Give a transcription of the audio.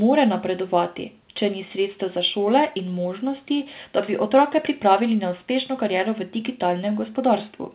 more napredovati, če ni sredstev za šole in možnosti, da bi otroke pripravili na uspešno kariero v digitalnem gospodarstvu.